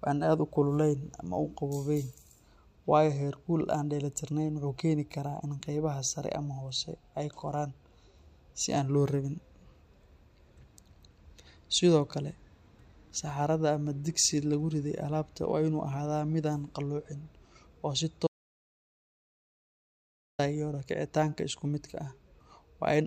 oo aan aad u kululayn ama u qabownayn, waayo heerkul aan dheellitiranayn wuxuu keeni karaa in qaybaha sare ama hoose ay koraan si aan loo rabin. Sidoo kale, saxaarada ama digsigii lagu ridday alabta waa in uu ahaadaa mid aan qaloocin oo si toos taageero kacitaanka isku midka ah. Waa in